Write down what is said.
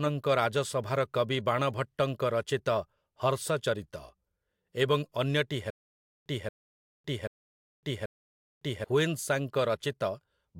ରାଜସଭାର କବି ବାଣଭଟ୍ଟଙ୍କ ରଚିତ ହର୍ଷଚରିତ, ଏବଂ ଅନ୍ୟଟି ହୁଏନ୍ ସାଂଙ୍କ ରଚିତ